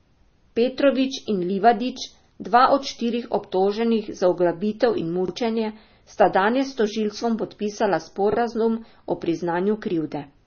Petrović in Livadić, dva od štirih obtoženih za ugrabitev in mučenje, sta danes s tožilstvom podpisala sporazum o priznanju krivde.